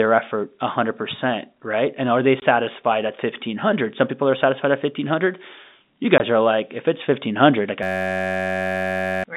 their effort 100%, right? And are they satisfied at 1500? Some people are satisfied at 1500. You guys are like, if it's 1500, like